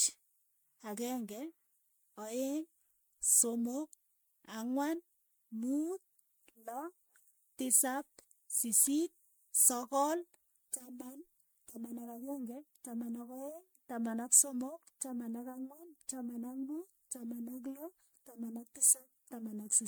akeng'e, aeng', somok, ang'wan, muut, loo, tisap, sisiit, sogol, taman, taman ak akenge, taman ak aeng, taman ak somok, taman ak ang'wan, taman ak muut, taman ak loo, taman ak tisap, taman ak